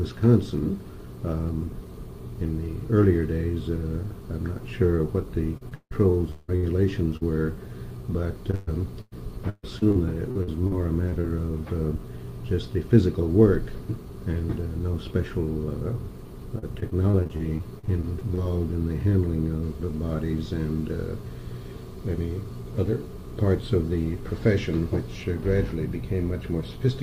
Wisconsin. Um, in the earlier days. Uh, I'm not sure what the controls and regulations were, but um, I assume that it was more a matter of uh, just the physical work and uh, no special uh, uh, technology involved in the handling of the bodies and maybe uh, other parts of the profession, which gradually became much more sophisticated.